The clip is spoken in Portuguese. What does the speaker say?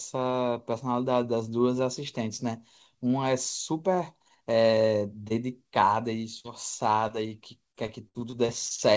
essa personalidade das duas assistentes, né? Uma é super eh, dedicada e esforçada e que quer que tudo dê